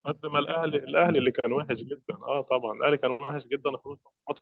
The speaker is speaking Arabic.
قد ما الأهلي الأهلي اللي كان وحش جدا أه طبعا الأهلي كان وحش جدا خصوصا في ماتش